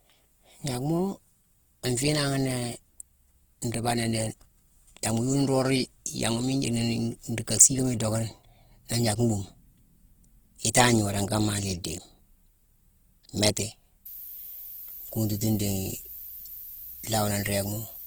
Gnangh moo gnangh fiinan néé ruu baadena déck, yanghma yoni nroog yi-yanghma miine yick ni nka siikoma idockani ni gnackma mbhuumo: itangne gnoodane kane ma la idééme, mééti, kuntutine dii lawonone réégma